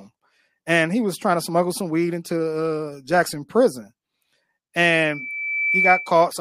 and he was trying to smuggle some weed into uh, Jackson prison, and he got caught. So